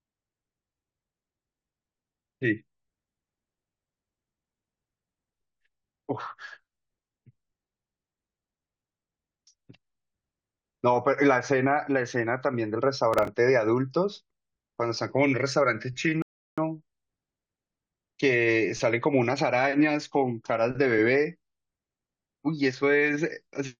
Sí. Uf, no, pero la escena, la escena también del restaurante de adultos, cuando están como en un restaurante chino que salen como unas arañas con caras de bebé. Uy, eso es, eh, o sea,